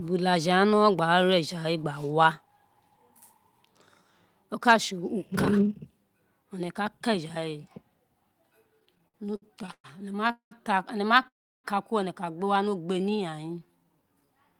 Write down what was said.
ubo ilaje gha noron gba ra ra eja we gba wa o ka oburun owun ane ka ka eja we ene mo ka a kuro ene ka gbe wa ni ogbe ni iyanyin